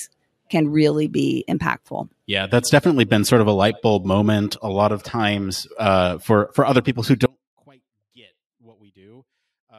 can really be impactful. Yeah, that's definitely been sort of a light bulb moment a lot of times uh, for for other people who don't